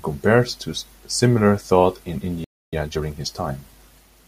compared to similar thought in India during his time.